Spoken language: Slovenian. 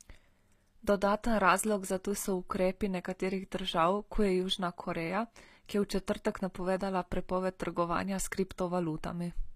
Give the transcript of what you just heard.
Dodaten razlog za to so ukrepi nekaterih držav, kot je Južna Koreja, ki je v četrtek napovedala prepoved trgovanja s kriptovalutami.